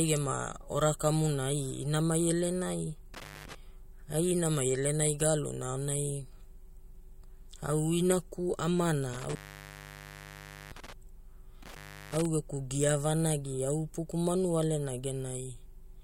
gema ora kamuna ai Inamai elenai. Ai Inamai elenai ga aluna aonai au inaku amana, geku gia vanagi au Upuku manuwalena genai.